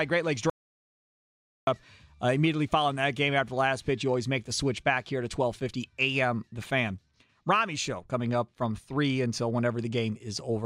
Great Lakes up uh, immediately following that game after the last pitch. You always make the switch back here to 12:50 a.m. The fan. Rami show coming up from three until whenever the game is over,